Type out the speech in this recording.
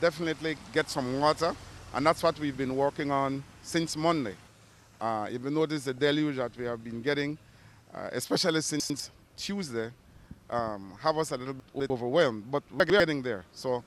definitely get some water and that's what we've been working on since Monday. Uh, if you notice the deluge that we have been getting, uh, especially since Tuesday, um, have us a little bit overwhelmed. But we are getting there. So